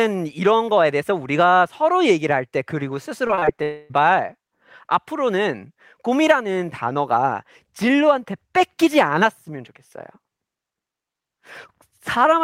꾸는 이런 거에 대해서 우리가 서로 얘기를 할 때 그리고 스스로 할 때 제발 앞으로는 꿈이라는 단어가 진로한테 뺏기지 않았으면 좋겠어요. 사람한테